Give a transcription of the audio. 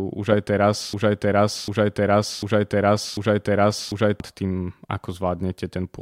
ju už aj teraz. nad tým, ako zvládnete ten